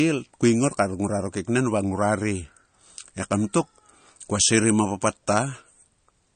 tel tkuing ngorkar ngruaro keknen va ngruare. Ekam tok. kua sirei ma papat ta